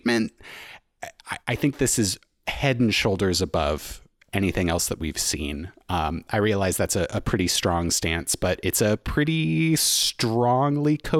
I, I think this is head and shoulders above anything else that we've seen. Um, I realize that's a, a, pretty strong stance, but it's a pretty strongly